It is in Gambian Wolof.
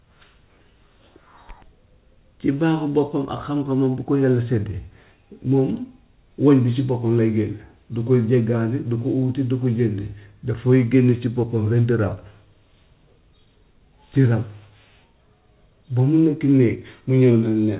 Ci baaxu boppam ak xam-xamam bu ko yàlla séddee moom wëñ bi si boppam lay génn du ko jéggaani, du ko uti, du ko jënd daf koy génne ci boppam rek di ràbb di ràbb ba mu nekk néeg mu ñëw nag nen